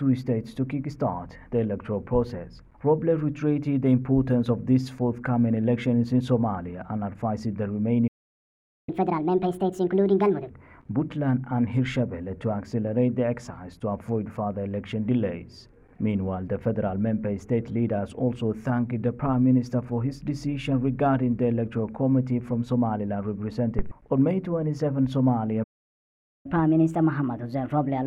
two states to kickstart the electoral process. Roble reiterated the importance of these forthcoming elections in Somalia and advised the remaining federal member states, including Galmudug, Puntland, and Hirshabelle, to accelerate the exercise to avoid further election delays. Meanwhile, the federal Member state leaders also thanked the Prime Minister for his decision regarding the Electoral Committee from Somaliland representative. On May 27, Somalia, Prime Minister Mohamed Hussein Roble,